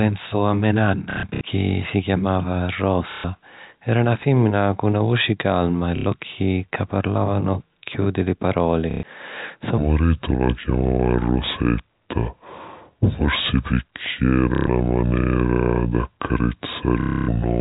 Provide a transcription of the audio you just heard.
pensu a me nanna picchi si chiamava Rosa. Era na fìmmina cu na vuci calma e l’occhi ca parlàvanu chiù di li palori. So maritu la chiamava Rosetta, forsi picchì era na manera d'accarizzari